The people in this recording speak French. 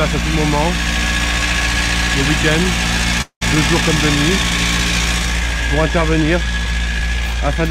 à tout moment, le week-end, deux jours comme de nuit, pour intervenir afin